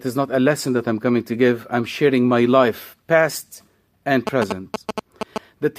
is not a lesson that I'm coming to give, I'm sharing my life, past and present. The